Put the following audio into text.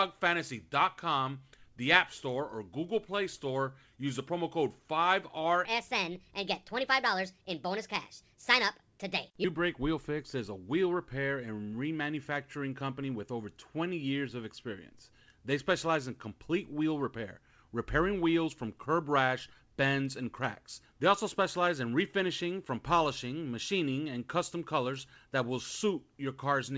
underdogfantasy.com, the App Store or Google Play Store, use the promo code 5RSN and get $25 in bonus cash. Sign up today. U-Brake Wheel Fix is a wheel repair and remanufacturing company with over 20 years of experience. They specialize in complete wheel repair, repairing wheels from curb rash bends, and cracks. They also specialize in refinishing from polishing, machining, and custom colors that will suit your car's